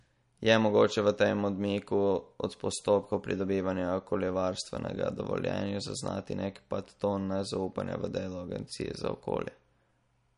Je mogoče v tem odmiku od postopkov pridobivanja okoljevarstvenega dovoljenja zaznati nek podton nezaupanja v delo agencije za okolje?